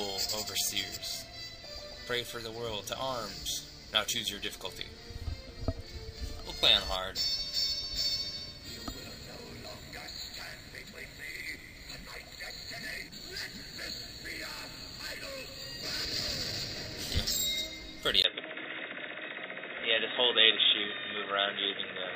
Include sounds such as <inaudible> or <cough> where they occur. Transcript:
overseers. Pray for the world to arms. Now choose your difficulty. We'll play on hard. <laughs> Pretty epic. He had his whole day to shoot around using the